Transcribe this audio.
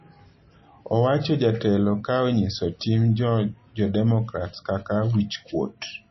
"owacho jatelo ka onyiso tim jo jo Democrats kaka ""wich kuot"".